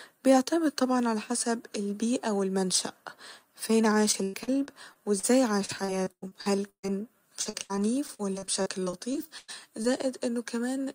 ، بيعتمد طبعا على حسب البيئة والمنشأ فين عاش الكلب وازاي عاش حياته هل كان بشكل عنيف ولا بشكل لطيف ، زائد إنه كمان